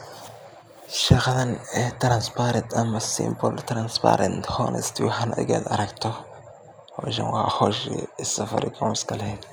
Shaqadan transparent waxaan markaad aragto howshan waa howshi Safaricom iska leheed,